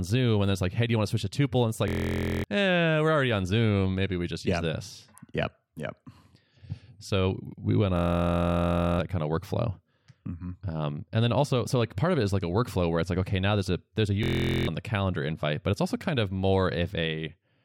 Zoom. And then it's like, hey, do you want to switch to Tuple? And it's like eh, we're already on Zoom. Maybe we just use yep. this. Yep. Yep. So we want that kind of workflow. Mm-hmm. Um, and then also, so like part of it is like a workflow where it's like, okay, now there's a there's a on the calendar invite, but it's also kind of more if a